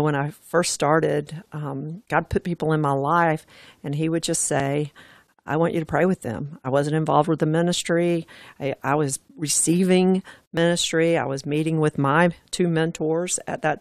when I first started, um, God put people in my life, and He would just say, I want you to pray with them. I wasn't involved with the ministry. I, I was receiving ministry. I was meeting with my two mentors at that